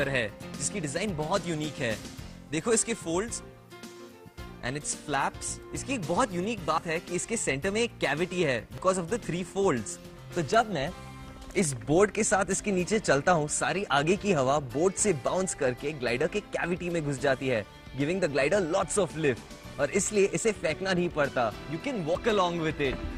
है जिसकी डिजाइन बहुत यूनिक है देखो इसके फोल्ड्स एंड इट्स फ्लैप्स इसकी एक बहुत यूनिक बात है कि इसके सेंटर में एक कैविटी है because of the three folds तो जब मैं इस बोर्ड के साथ इसके नीचे चलता हूँ सारी आगे की हवा बोर्ड से बाउंस करके ग्लाइडर के कैविटी में घुस जाती है giving the glider lots of lift और इसलिए इसे फेंकना नहीं पड़ता you can walk along with it